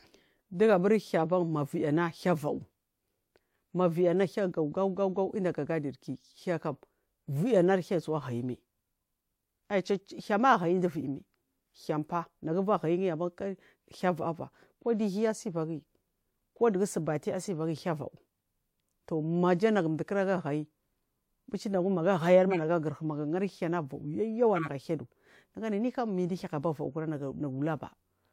Dhaa ban ma vina dhaa va’u ma vina dhaa va’u gaugau da dadirki dhaa kan viii anari dhaa usuha a hayimai dhaa ma a hayi di viyi mai dhaa am para nagu iva hayi gin ba kai dhaa a va’u aba kadu hi ase vagin kodugu su bati asi vagin dhaa a va’u ɗo maja tu kraga hayi buchi nagum hayiri ma magu gurun ma hari dhaa na a varu yayi yawa kaga a hiya du naganu kikam mindu dhaa ku a ba va’ura nagu a luba